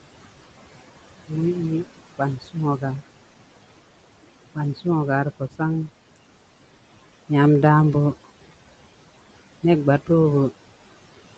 mu ii gbansi wogaa gbansi wogaa rii ko sang, nyamm damn beud, neb gbad beu